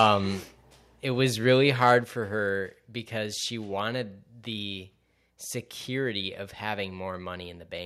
um, it was really hard for her because she wanted the security of having more money in the bank